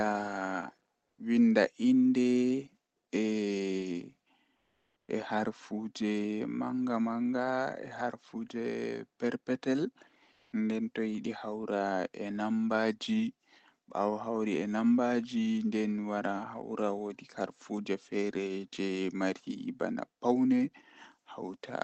e tati e joye ngamman midon siwta bo haa nduubu midon yi'a wadan nde tati yahugo nde